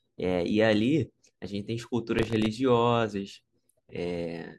É, e ali a gente tem esculturas religiosas, é,